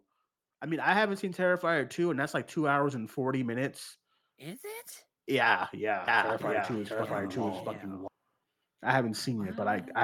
I mean, I haven't seen Terrifier 2, and that's like two hours and 40 minutes. Is it? Yeah, yeah. Terrifier oh, 2 is fucking long. I haven't seen it, but I, I